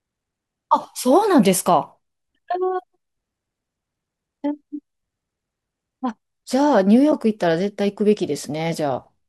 あ、そうなんですか。うんあ、じゃあ、ニューヨーク行ったら絶対行くべきですね、じゃあ。